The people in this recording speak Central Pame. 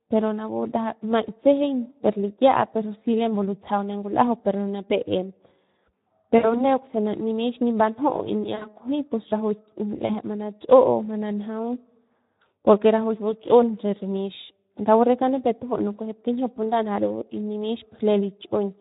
pero napu ndajap maiñ sejeiñ per liya'a pero si le lutsajau ne ngul'ajau per nipep em pero neuk se nimix nip mbanju'u y ni'ia kunji y rajuik manatsu'u manajaung porque rajuik batsu'un re rimix rapu re kauk nipep tuju'u nukuejep kinjiu pu nda naru y nda nimix lem lichiu'uñ